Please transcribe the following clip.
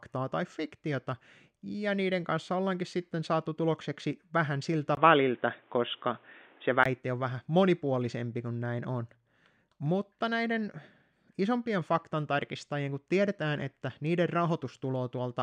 faktaa tai fiktiota, ja niiden kanssa ollaankin sitten saatu tulokseksi vähän siltä väliltä, koska se väite on vähän monipuolisempi kuin näin on. Mutta näiden isompien faktantarkistajien, kun tiedetään, että niiden rahoitus tulee tuolta